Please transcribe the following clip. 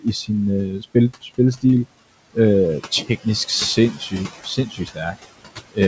i sin øh, spil, spilstil. Øh, teknisk sindssygt sindssyg stærk øh,